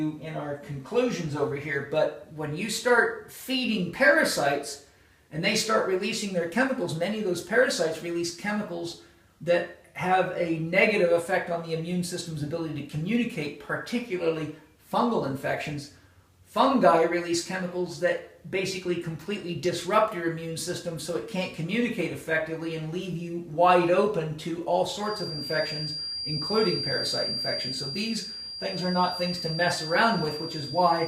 in our conclusions over here, but when you start feeding parasites and they start releasing their chemicals, many of those parasites release chemicals that have a negative effect on the immune system's ability to communicate, particularly fungal infections. Fungi release chemicals that basically completely disrupt your immune system so it can't communicate effectively and leave you wide open to all sorts of infections including parasite infection. So these things are not things to mess around with, which is why